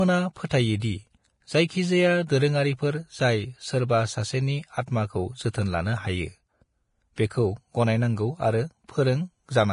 फोथाइयो दि जायखि जाया दोरोङारिफोर जाय सोरबा सासेनि आत्माखौ जोथोन लानो हायो, बेखौ गनायनांगौ आरो फोरों